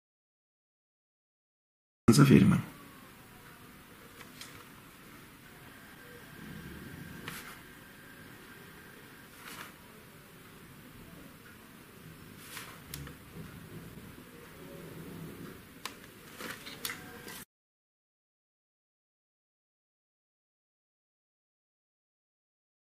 abbastanza ferma.